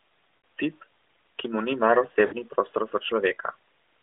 Tip, ki mu ni mar osebni prostor sočloveka.